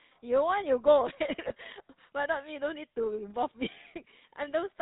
you want you go ahead but not me no need to involve me I'm those